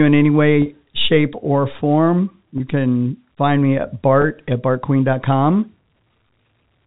in any way, shape, or form. You can find me at bart at bartqueen.com.